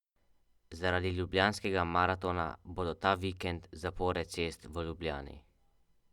Zaradi Ljubljanskega maratona bodo ta vikend zapore cest v Ljubljani.